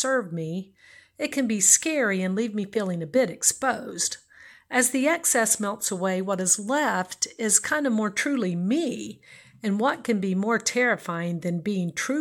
serve me, it can be scary and leave me feeling a bit exposed. As the excess melts away, what is left is kind of more truly me. And what can be more terrifying than being truly